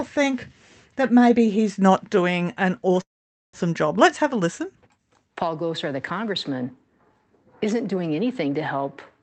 think that maybe he's not doing an awesome job. Let's have a listen. Paul Gosar, the congressman, isn't doing anything to help